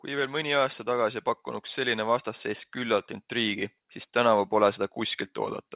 Kui veel mõni aasta tagasi pakkunuks selline vastasseis küllalt intriigi, siis tänavu pole seda kuskilt oodata.